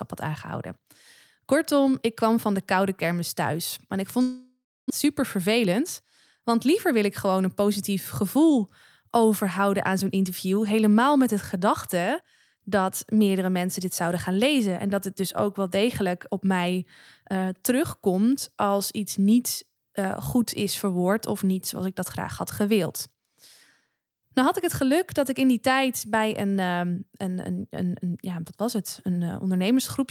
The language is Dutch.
had aangehouden. Kortom, ik kwam van de koude kermis thuis. maar ik vond super vervelend. Want liever wil ik gewoon een positief gevoel overhouden aan zo'n interview. Helemaal met het gedachte dat meerdere mensen dit zouden gaan lezen. En dat het dus ook wel degelijk op mij eh, terugkomt als iets niet eh, goed is verwoord of niet zoals ik dat graag had gewild. Nou had ik het geluk dat ik in die tijd bij een, ehm, een, een, een, ja, wat was het? Een eh, ondernemersgroepje